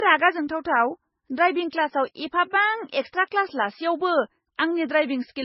रागा जोंथावथाव, ड्रायभिं क्लासाव एफाबां एक्सट्रा क्लास लासेयावबो आंनि ड्रायभिं